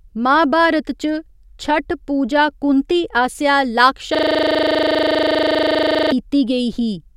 महाभारत च, छठ पूजा कुंती आसेआ लाक्षागृह कीती गेई ही।